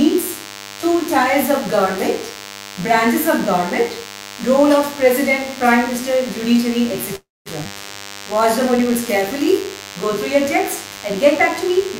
needs, two tiers of government, branches of government, role of president, prime minister, judiciary, etc. Watch the modules carefully, go through your text and get back to me with